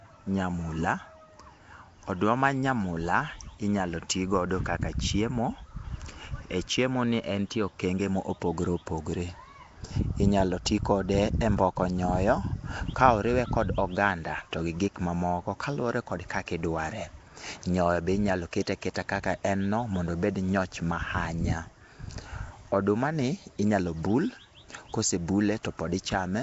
nyamula. Oduma ma nyamula inyalo ti godo kaka chiemo. E chiemo ni entie e okenge mopogore opogore. Inyalo ti kode e mboko nyoyo ka oriwe kod oganda to gi gik mamoko kaluwore kod kaka idware. Nyoyo be inyalo kete aketa kaka en no mondo obed nyoch mahanya. Oduma ni inyalo bul, kose bule to pod ichame.